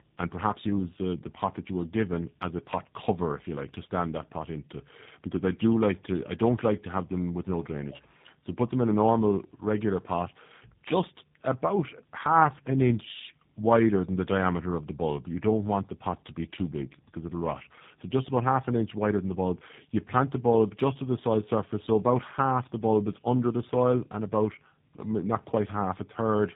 and perhaps use the, the pot that you were given as a pot cover, if you like, to stand that pot into. Because I do like to, I don't like to have them with no drainage. So put them in a normal, regular pot, just about half an inch wider than the diameter of the bulb. You don't want the pot to be too big because it'll rot. So just about half an inch wider than the bulb. You plant the bulb just to the soil surface, so about half the bulb is under the soil and about not quite half, a third,